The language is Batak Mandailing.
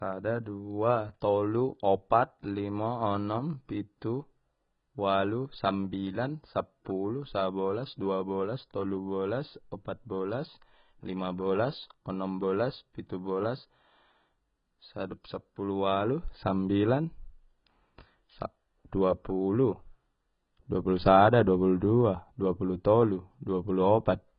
Sada dua tolu opat limo onom pitu walu sambilan sappulu sabolas duabolas tolubolas opatbolas limabolas onombolas pitubolas sapuluwalu sambilan sa duapulu duapulu sada duapulu dua duapulu tolu duapulu opat